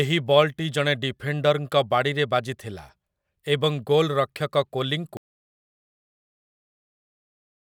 ଏହି ବଲ୍‌ଟି ଜଣେ ଡିଫେଣ୍ଡର୍‌ଙ୍କ ବାଡ଼ିରେ ବାଜିଥିଲା ଏବଂ ଗୋଲରକ୍ଷକ କୋଲିଙ୍କୁ